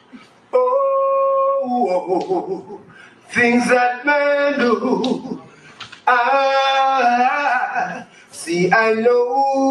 oh, oh, oh things that men do, ah, see, I know